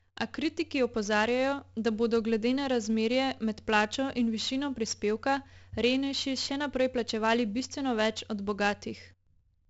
A kritiki opozarjajo, da bodo, glede na razmerje med plačo in višino prispevka, revnejši še naprej plačevali bistveno več od bogatih.